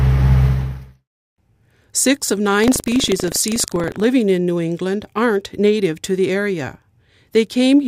Six of nine species of sea squirt living in New England aren't native to the area. They came